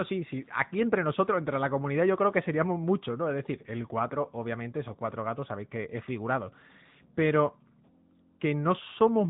sí, sí. Aquí entre nosotros, entre la comunidad, yo creo que seríamos muchos, ¿no? Es decir, el 4, obviamente, esos cuatro gatos sabéis que he figurado. Pero que no somos